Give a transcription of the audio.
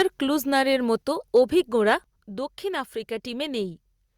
ক্লূজনারের মতো অভিজ্ঞরা দক্ষিণ আফ্রিকা টিমে নেই